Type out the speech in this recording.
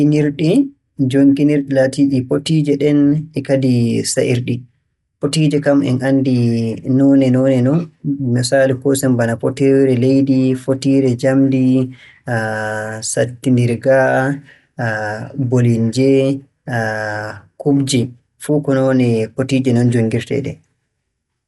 jonnginirɗe, jonnginirɗe laatiiɗe potiije ɗen kadi sa'irɗi. Potiije kam en anndi noone-noone non, misaalu koosen bana potiire leydi, potiire njamndi, sattinirga, bolimje, kubje fuu ko loone potiije non jonngirteeɗe.